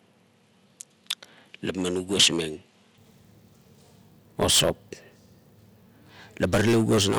la man ugosmeng o sop, la ba tale ugosmeng